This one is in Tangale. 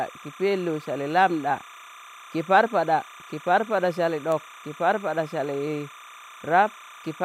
ki Pelou Sali lambɗa, ki Parpaɗa, ki Parpaɗa sali ɗok ki Parpaɗa Sali rab, ki